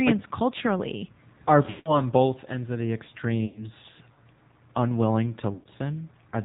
like, culturally. Are people on both ends of the extremes unwilling to listen? Are